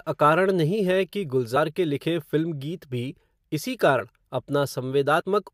अकारण नहीं है, कि गुलज़ार के लिखे, फ़िल्म गीत भी, इसी कारण, अपना संवेदात्मक